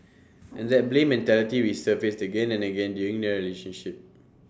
and that blame mentality resurfaced again and again during their relationship